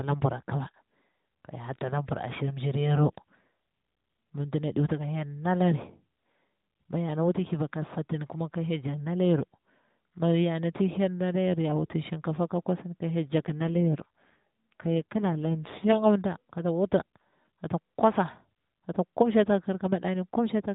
labur a kima, ka hyel harta labur ashir mjiryaru, mi dina ɗi wuti wa ka hyel nakiri mi yora wuti thliva ka satin tsuwa ka hyel jakti nala yari, mi yana wuti shinkafa ka kwasni, ka hyel jekti nda yaru, ka hyel kila laku ala mshanga mda kata wuta, kata kwasa kata kumshi ata kir, ka madani kumshi ata